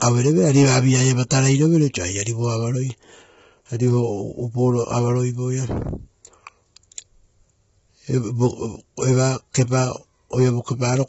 revere, ari eva viraga tarai rovere oiso ari vo ava roi, ari o uporo avaroi voia, eva oira vokeparo